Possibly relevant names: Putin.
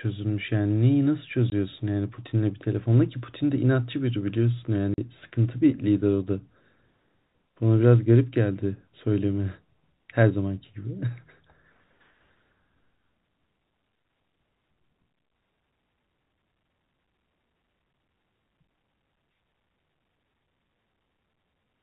çözülmüş yani? Neyi nasıl çözüyorsun yani Putin'le bir telefonla ki Putin de inatçı biri biliyorsun yani sıkıntı bir lider o da. Bana biraz garip geldi söylemi her zamanki gibi.